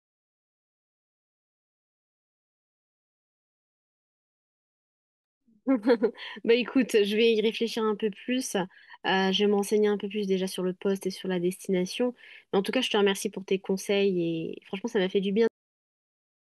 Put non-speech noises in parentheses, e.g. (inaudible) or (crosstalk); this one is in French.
(laughs) Bah écoute, je vais y réfléchir un peu plus. Euh, je vais m'enseigner un peu plus déjà sur le poste et sur la destination. Mais en tout cas, je te remercie pour tes conseils et franchement, ça m'a fait du bien